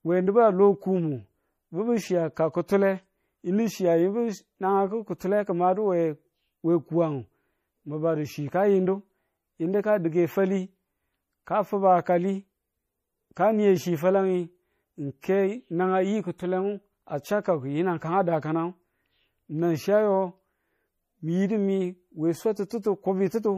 we nubu a lo koomu badu chi a ka kutule yinu chi a yimbu nagangu kutule ki madutu we we ku wang mi badi chi ka yindu yinu ka dikke fali ka fuba kali ka ni chi falange ng ke nangang yi kutulenu a cha kaku yinang kan a dakanang nan chi a yo miyidi mi we swatututu kobo tuttu,